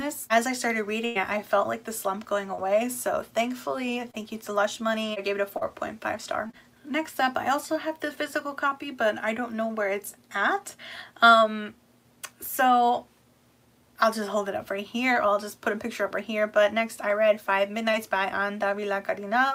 this. As I started reading it, I felt like the slump going away, so thankfully, thank you to Lush Money, I gave it a 4.5 star. Next up, I also have the physical copy, but I don't know where it's at. Um, so I'll just hold it up right here. I'll just put a picture up right here. But next I read Five Midnights by Ann Dávila Cardinal.